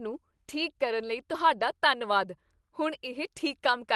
ਨੂੰ ਠੀਕ ਕਰਨ ਲਈ ਤੁਹਾਡਾ ਧੰਨਵਾਦ। ਹੁਣ ਇਹ ਠੀਕ ਕੰਮ